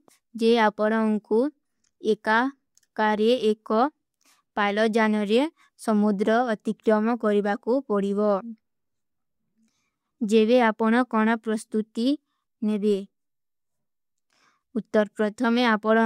ଜେ ଆପରାଂକୂ ଏକା କାରେ ଏକା ପାଲଜାନରେ ସମୋଦ୍ର ଅତିକ୍ଟ୍ଯମ କରିବା କୂ ପରିଵା। ଜେଵେ ଆପନା କାନା ପ୍ରସ୍ତୁତି ନେଵେ। ଉତ୍ତରପ୍ରତ୍ଥମେ ଆପରାଂକୂ